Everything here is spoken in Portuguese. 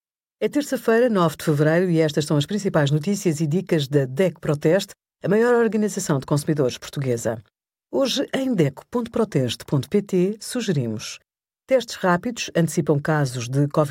É terça-feira, 9 de fevereiro, e estas são as principais notícias e dicas da DEC Proteste, a maior organização de consumidores portuguesa. Hoje, em DEC.proteste.pt, sugerimos testes rápidos antecipam casos de